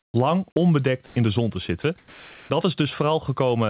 lang onbedekt in de zon te zitten. Dat is dus vooral gekomen